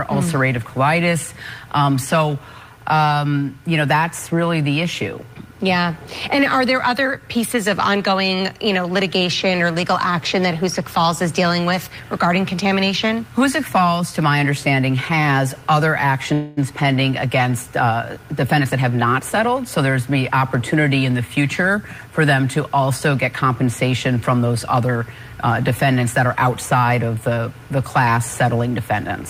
hmm. ulcerative colitis. Um, so, um, you know, that's really the issue. Yeah. And are there other pieces of ongoing, you know, litigation or legal action that Hoosick Falls is dealing with regarding contamination? Hoosick Falls, to my understanding, has other actions pending against uh, defendants that have not settled. So there's the opportunity in the future for them to also get compensation from those other uh, defendants that are outside of the, the class settling defendants.